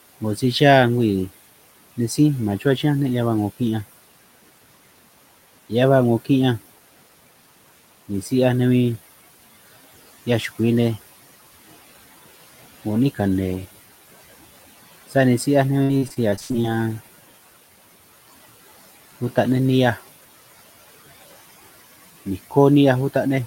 'ngo si cha ngwii nej, sí man chuhua chiñánj ne' hiaj ba 'ngo ki'ñanj, hiaj ba 'ngo kiñanj ni si 'hiaj nej huin 'hiaj chukwi nej 'ngo 'ní kane, sani si 'hiaj nej huin sisi a' sinin ñan uta' nej nihiaj, niko nihiaj uta nej